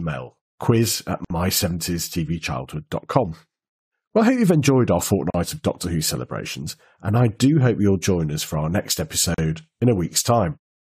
email quiz at my70stvchildhood.com. Well, I hope you've enjoyed our fortnight of Doctor Who celebrations, and I do hope you'll join us for our next episode in a week's time